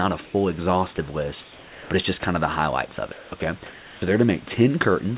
not a full exhaustive list, but it's just kind of the highlights of it, okay? So they're to make 10 curtains,